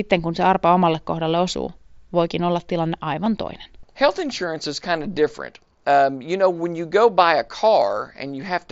Sitten kun se arpa omalle kohdalle osuu, voikin olla tilanne aivan toinen. Health insurance is kind of different. Um, you know, when you go buy a car and you have